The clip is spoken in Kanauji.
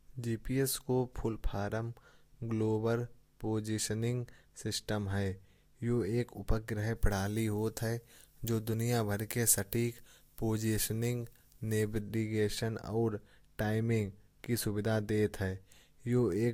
जीपीएस का full form global positioning system है। यह एक उपग्रह प्रणाली होती है। जो दुनिया भर के सही पोजीशनिंग, नेविगेशन, और टाइमिंग की सुविधा देती है। यह